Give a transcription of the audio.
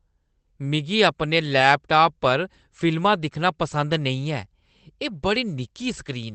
मिगी अपने लैपटाप पर फिल्मां दिक्खना पसंद नेईं ऐ। एह् बड़ी निक्की स्क्रीन